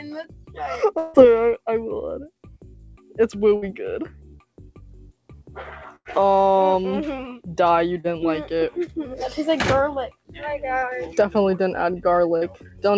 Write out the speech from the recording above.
in the sorry, I, I will add it. It's really good. Um, mm-hmm. die, you didn't like it. It mm-hmm. tastes like garlic. Hi guys. Definitely didn't add garlic. Dylan,